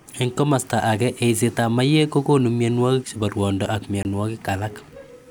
Eng' komasta ake ,,eisetap maiyek kokonu mianwokik chebk ruondo ak mianwokikik alak